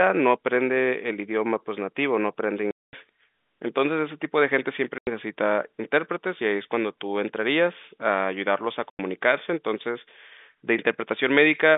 ya, no aprende el idioma, pues nativo, no aprende inglés. Entonces, ese tipo de gente siempre necesita intérpretes y ahí es cuando tú entrarías a ayudarlos a comunicarse. Entonces, de interpretación médica